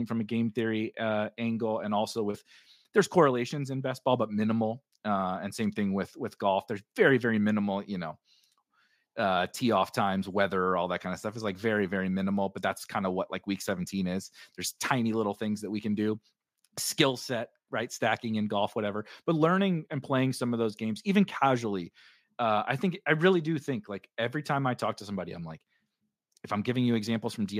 from a game theory uh, angle, and also with there's correlations in best ball, but minimal uh, and same thing with with golf. There's very very minimal, you know, uh, tee off times, weather, all that kind of stuff is like very very minimal. But that's kind of what like week 17 is. There's tiny little things that we can do, skill set, right, stacking in golf, whatever. But learning and playing some of those games, even casually, uh, I think I really do think like every time I talk to somebody, I'm like, if I'm giving you examples from